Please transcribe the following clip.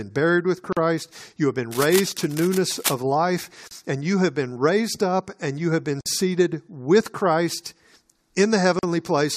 been buried with Christ, you have been raised to newness of life, and you have been raised up and you have been seated with Christ in the heavenly places.